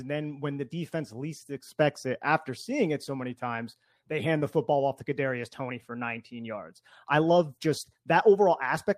And then when the defense least expects it, after seeing it so many times, they hand the football off to Kadarius Toney for 19 yards. I love just that overall aspect